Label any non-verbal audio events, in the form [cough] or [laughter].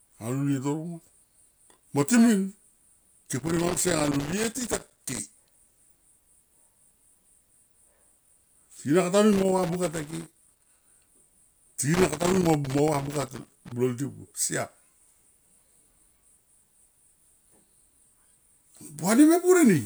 a lulie daro ma mo ti min ke po nemamsie a lulie ti ta ke. Ti na kata mui mo va buka te ke, tina kata mui [hesitation] mo va buka mlol di buop siam. Pua ni me pura ni.